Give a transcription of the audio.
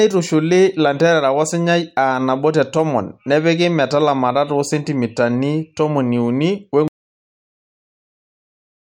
neitushuli lanterera wosinyai aa nabo te tomon nepiki metalamata too sentimitai tomoni uni wenguton